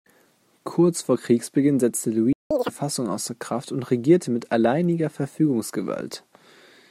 Kurz vor Kriegsbeginn setzte Louis die Verfassung außer Kraft und regierte mit alleiniger Verfügungsgewalt.